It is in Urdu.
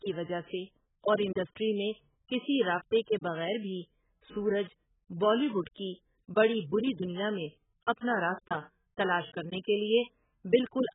کی وجہ سے اور انڈسٹری میں کسی رابطے کے بغیر بھی، سورج بالی ووڈ کی بڑی بری دنیا میں اپنا راستہ تلاش کرنے کے لیے بالکل